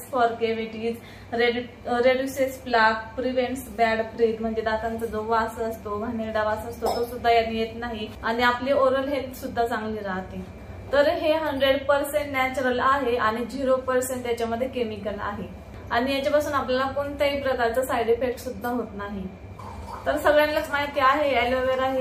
for cavities reduces plaque prevents bad breath म्हणजे दातांचा जो वास असतो घाणेरडा वास असतो तो सुद्धा याने येत नाही आणि आपली ओरल हेल्थ सुद्धा चांगली राहते तर हे हंड्रेड पर्सेंट नॅचरल आहे आणि झिरो पर्सेंट त्याच्यामध्ये केमिकल आहे आणि याच्यापासून आपल्याला कोणत्याही प्रकारचा साईड इफेक्ट सुद्धा होत नाही तर सगळ्यांनाच माहिती आहे ॲलोवेरा हे